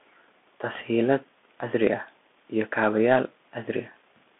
tas-hiilaad casri ah iyo kaabayaal casri ah.